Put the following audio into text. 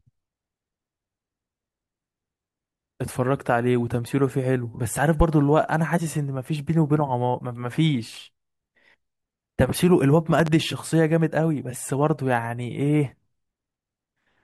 اتفرجت عليه وتمثيله فيه حلو بس عارف برضو اللي هو انا حاسس ان ما فيش بيني وبينه عمار ما ما فيش تمثيله الواد مأدي الشخصية جامد قوي بس برضو يعني ايه